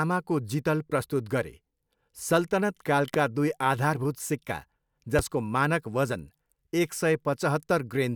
तामाको जितल प्रस्तुत गरे, सल्तनत कालका दुई आधारभूत सिक्का, जसको मानक वजन एक सय पचहत्तर ग्रेन